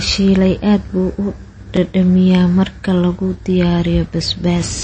shiilay aad buu u dhadhamiyaa marka lagu diyaariyo basbaas.